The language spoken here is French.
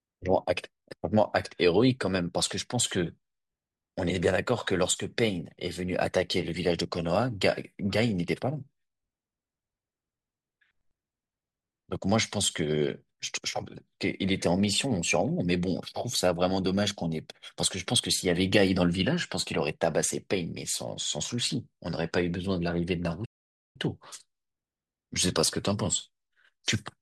Genre, acte, franchement, acte héroïque quand même, parce que je pense que on est bien d'accord que lorsque Pain est venu attaquer le village de Konoha, Ga- Gai n'était pas là. Donc moi, je pense que je, je- qu'il était en mission donc sûrement, mais bon, je trouve ça vraiment dommage qu'on ait... Parce que je pense que s'il y avait Guy dans le village, je pense qu'il aurait tabassé Pain, mais sans, sans souci. On n'aurait pas eu besoin de l'arrivée de Naruto. Je sais pas ce que t'en penses. Tu,